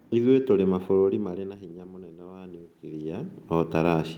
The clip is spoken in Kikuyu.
"Ithuĩ tũrĩ mabũrũri marĩ na hinya mũnene wa nyuklia, o ta Russia.